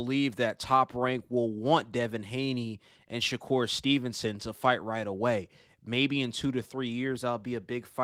believe that top rank will want Devin Haney and Shakur Stevenson to fight right away. Maybe in two to three years, that'll be a big